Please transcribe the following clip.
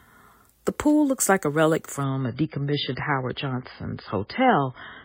the pool looks like a relic from a decommissioned Howard Johnson's hotel